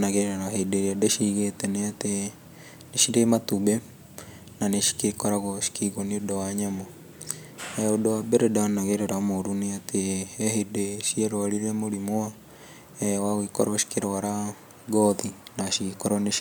ndanagerera hĩndĩ ĩrĩa ndĩcigĩte nĩ atĩ nĩ cirĩ matumbĩ, na ni cigĩkoragwo cikĩigwo nĩ ũndũ wa nyama. Ũndũ wa mbere ndanagerera mũrũ nĩ atĩ he hĩndĩ ciarwarire mũrimũ wa gũgĩkorwo cikĩrwara ngothi, na cigĩkorwo nĩ